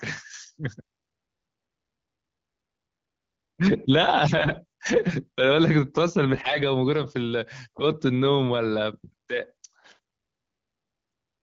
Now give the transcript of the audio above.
لا انا بقول لك بتتصل بحاجه ومجرد في ال- في اوضه النوم ولا بتاع